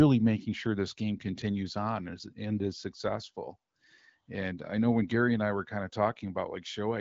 making sure this game continues on and is, and is successful. And I know when Gary and I were kind of talking about like show